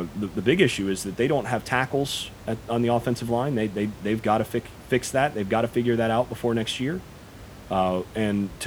know the, the big issue is that they don't have tackles at, on the offensive line. They they they've got to fix fix that. They've got to figure that out before next year. Uh, and to